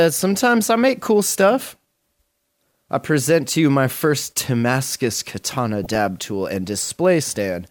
Sometimes I make cool stuff. I present to you my first Damascus katana dab tool and display stand